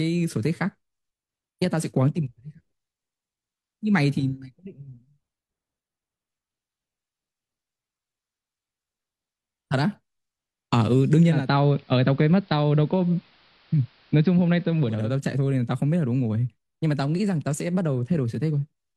cái sở thích khác yeah, tao sẽ cố gắng tìm như mày thì thật á ờ ừ, đương nhiên là tao ở tao quên mất tao đâu có nói chung hôm nay tao buổi đầu tao chạy thôi nên là tao không biết là đúng ngồi nhưng mà tao nghĩ rằng tao sẽ bắt đầu thay đổi sở thích thôi